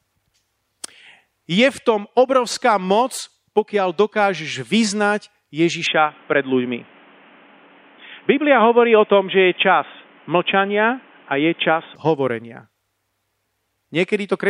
je v tom obrovská moc, pokiaľ dokážeš vyznať Ježiša pred ľuďmi. Biblia hovorí o tom, že je čas mlčania a je čas hovorenia. Niekedy to